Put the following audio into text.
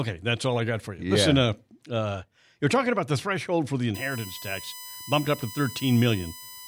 okay. That's all I got for you. Yeah. Listen, uh, uh, you're talking about the threshold for the inheritance tax bumped up to 13 million.